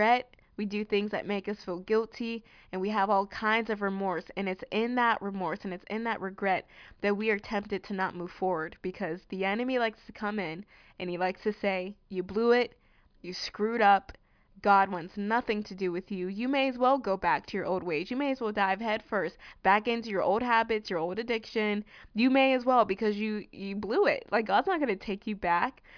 regret. We do things that make us feel guilty, and we have all kinds of remorse. And it's in that remorse and it's in that regret that we are tempted to not move forward because the enemy likes to come in and he likes to say, You blew it, you screwed up, God wants nothing to do with you, you may as well go back to your old ways. You may as well dive headfirst back into your old habits, your old addiction. You may as well because you you blew it. Like God's not going to take you back.